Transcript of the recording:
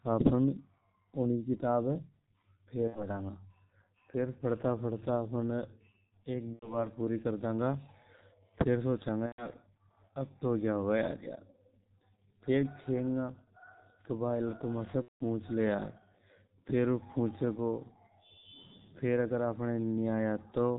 तो आफ़न उन किताब ये फेर पड़ंगा। अब तो हो गया हो गा याद फेर खेंगा के भायला तू मैसे पुंछ ले यार फेर ऊ पूंछ गो। फेर अपहाने नि आया तो।